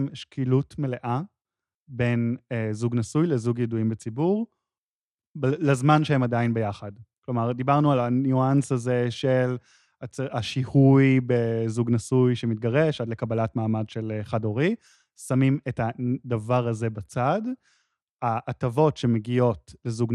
שקילות מלאה בין אה, זוג נשוי לזוג ידועים בציבור, לזמן שהם עדיין ביחד. כלומר, דיברנו על הניואנס הזה של השיהוי בזוג נשוי שמתגרש עד לקבלת מעמד של אה, חד-הורי, שמים את הדבר הזה בצד. ההטבות שמגיעות לזוג